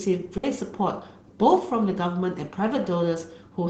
received support both from the Government and private donors who